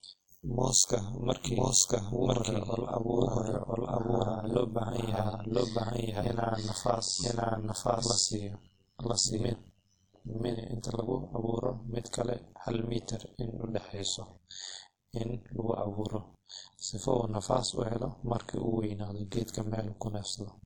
Mooska marki ugu hore oo la awuurayo waxaa loo baahan yahay inaan nafaas la siiyo ,mid ini inta kagu awuuro mid kale hal miitar in ay u dhaxeeyso in lagu awuuro sifa uu nafaas uu u helo marki uu weynaado geedka meel uu ka neefsado.